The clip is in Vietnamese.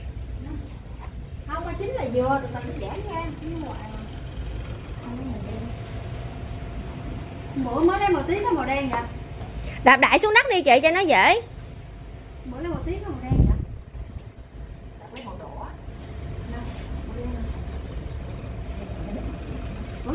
không chính là dừa tầm giãn ra bữa mới đây màu tím nó màu đen vậy đạp đại xuống đất đi chị cho nó dễ